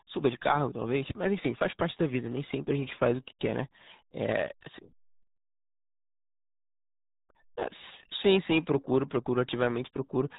suba de cargo, talvez. Mas enfim, faz parte da vida, nem sempre a gente faz o que quer, né? É, assim, mas, sim, sim, procuro, procuro ativamente, procuro.